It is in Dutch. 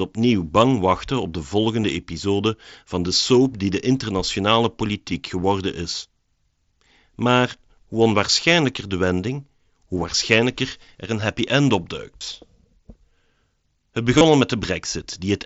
opnieuw bang wachten op de volgende episode van de soap die de internationale politiek geworden is. Maar hoe onwaarschijnlijker de wending, hoe waarschijnlijker er een happy end opduikt. Het begon al met de Brexit, die het